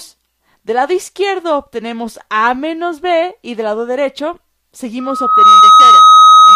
Del lado izquierdo obtenemos a menos b y del lado derecho seguimos obteniendo 0.